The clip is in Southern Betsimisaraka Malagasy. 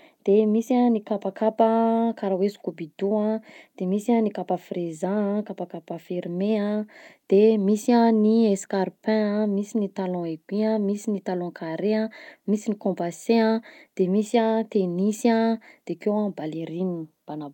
de misy an ny kapakapa karaha hoe scoubidou an, de misy a ny kapa freza an, kapakapa fermé an, de misy a ny escarpin a, misy ny talon aiguille a, misy ny talon carré a, misy ny compensée a, de misy a tennis a de akeo a ballerine mbana